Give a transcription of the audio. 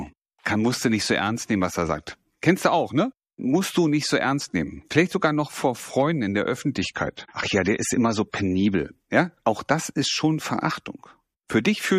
Kann, musst du nicht so ernst nehmen, was er sagt. Kennst du auch, ne? musst du nicht so ernst nehmen. Vielleicht sogar noch vor Freunden in der Öffentlichkeit. Ach ja, der ist immer so penibel. Ja, auch das ist schon Verachtung. Für dich fühlt